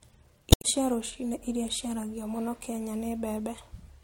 cia rũcinĩ iria ciaragio mũno Kenya nĩ mbembe.